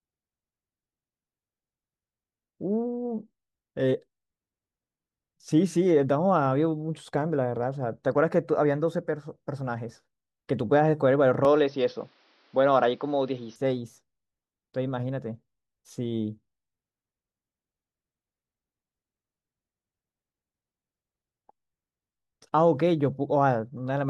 Uh, eh, sí, sí, eh, no, ha habido muchos cambios, la verdad. O sea, ¿te acuerdas que tú- habían 12 perso- personajes? Que tú puedas escoger varios roles y eso. Bueno, ahora hay como 16. Entonces, imagínate. Sí. Ah, ok, yo. pu- oh, ah, una de las